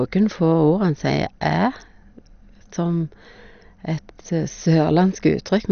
få ord, han sier e som et sørlandsk uttrykk,